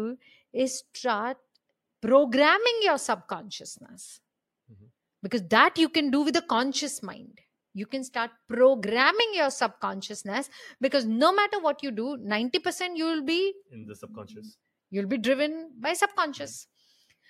is start programming your subconsciousness because that you can do with a conscious mind you can start programming your subconsciousness because no matter what you do 90% you will be in the subconscious you'll be driven by mm-hmm. subconscious